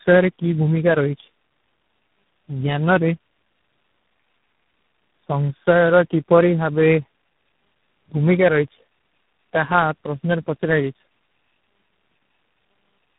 ସଂଖ୍ଷଯର କୀ ଭୁମିକାର ହୋଈଚ୍ଛ।